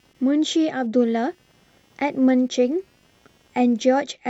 Munshi Abdullah Edmund Cheng and George